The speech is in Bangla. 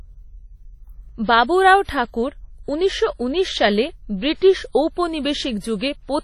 বাবুরাও ঠাকুর ঊনিশশো ঊনিশ সালে ব্রিটিশ ঔপনিবেশিক যুগে